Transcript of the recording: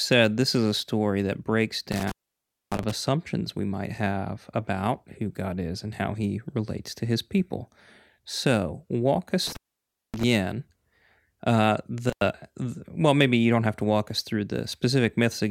said this is a story that breaks assumptions we might have about who God is and how he relates to his people. So, walk us again uh, the, the, well, maybe you don't have to walk us through the specific myths